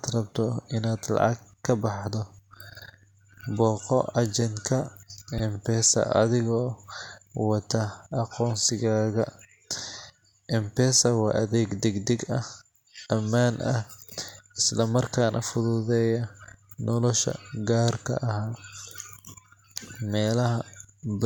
rabto inaad lacag ka baxdo, booqo agent ka M-Pesa adigoo wata aqoonsigaaga. M-Pesa waa adeeg degdeg ah, ammaan ah, isla markaana fududeeya nolosha, gaarka ah meelaha